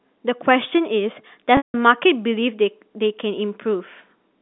the question is does market believe they they can improve